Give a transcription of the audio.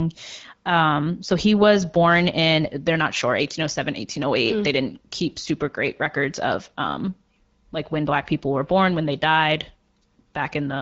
Um, so he was born in, they're not sure, 1807, 1808. Mm. They didn't keep super great records of um, like when black people were born, when they died back in the